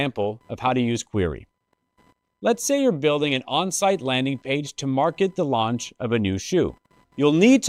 example of how to use query. Let's say you're building an on-site landing page to market the launch of a new shoe. You'll need to